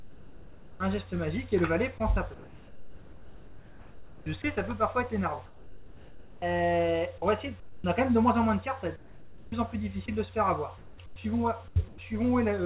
Un geste magique et le valet prend sa place. Je sais, ça peut parfois être énervant. Euh, on va essayer. On a quand même de moins en moins de cartes, ça va être de plus en plus difficile de se faire avoir. Suivons, euh, suivons où est le